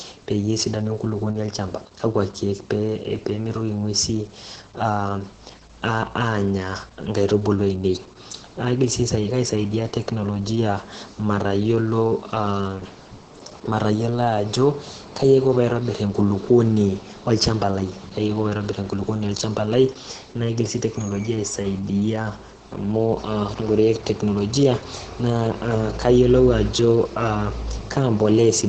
pesidanu enkulukuoni olchamba pemitoki ngwesi anya nkaitubulu ainei kisaidia teknolojia matayiolo ajo kai ako paitbir enkulukuoni olchamba lai amu ore teknolojia na kayiolou ajo kaa embolea eisidai